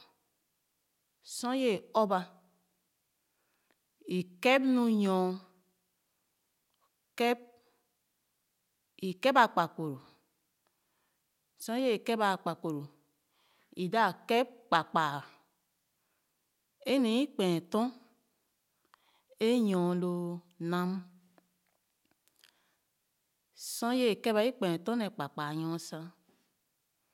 sor ye ɔp ba ē kèp nu nyor kèp ikep akpakpuru sor ye kèp ba akpakpuru è daa kèp kpakpa ē nee i kpee torn è nyor lo nam sor ye kèp ba ɔkpee torn ne kpakpaa nyor sa